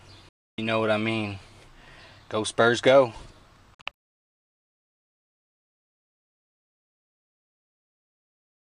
you know what I mean. Go Spurs, go.